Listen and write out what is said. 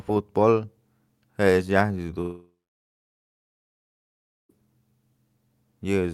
futbol je'e ajtyë yëch